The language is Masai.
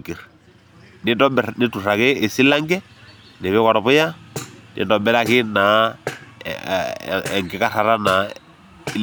Nintobirr, neturr aake esilanke nipik orpuya, nintobiraki naa enkikarrata naa